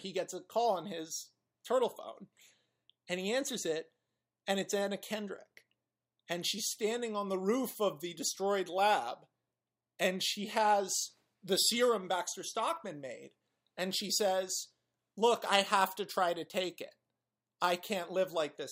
he gets a call on his turtle phone, and he answers it, and it's Anna Kendrick, and she's standing on the roof of the destroyed lab, and she has the serum Baxter Stockman made, and she says, "Look, I have to try to take it. I can't live like this